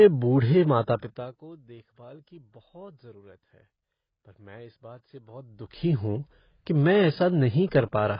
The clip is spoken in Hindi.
बूढ़े माता पिता को देखभाल की बहुत ज़रूरत है पर मैं इस बात से बहुत दुखी हूँ कि मैं ऐसा नहीं कर पा रहा